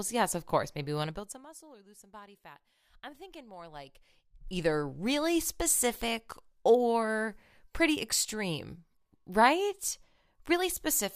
yes, of course. Maybe we want to build some muscle or lose some body fat. I'm thinking more like either really specific or pretty extreme, right? really specific